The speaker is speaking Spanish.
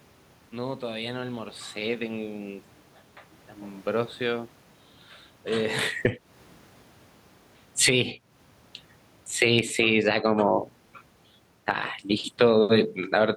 No, todavía no almorcé, tengo un ambrosio. Eh, sí, sí, sí, ya como, ah, listo. Ahora